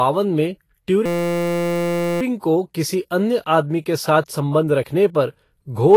बावन में, ट्यूरिंग को किसी अन्य आदमी के साथ संबंध रखने पर, घोर